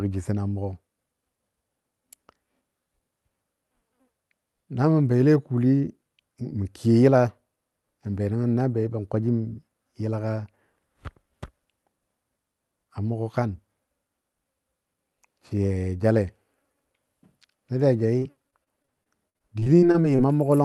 dəgji təno a mugo. Na mə bele kuuli mə kiyo yɨla sən be nəngən, nan bei ban kwa jim yɨlagɔ a mʊgo kan sə ya ja jale. Na ja jai dini na mə yɨm a mʊgɔ